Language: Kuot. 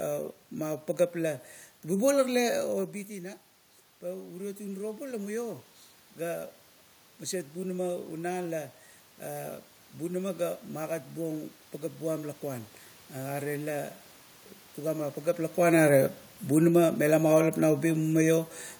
pagaep la bubuo tale obit tinan. Pa uriot u nirobu la muio ga maset bunama una ga agat buong pageap buam lakuan. Aret la, tuguma pageap lukuan are punama mela magaulap nau ubi, mumaio